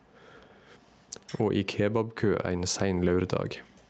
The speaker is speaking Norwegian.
Og i kebabkø ein sein laurdag.